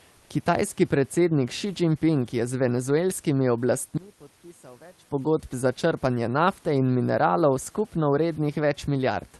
Kitajski predsednik Ši Džingping je z venezuelskimi oblastmi podpisal več pogodb za črpanje nafte in mineralov, skupno vrednih več milijard.